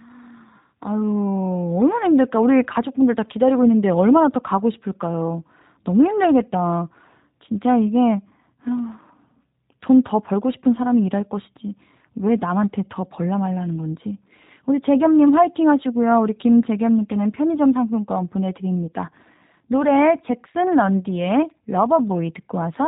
아유, 얼마나 힘들까. 우리 가족분들 다 기다리고 있는데 얼마나 더 가고 싶을까요? 너무 힘들겠다. 진짜 이게, 돈 더 벌고 싶은 사람이 일할 것이지. 왜 남한테 더 벌라 말라는 건지. 우리 재겸님 화이팅 하시고요. 우리 김재겸님께는 편의점 상품권 보내드립니다. 노래 잭슨 런디의 러버보이 듣고 와서